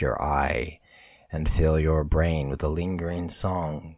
your eye, and fill your brain with a lingering song,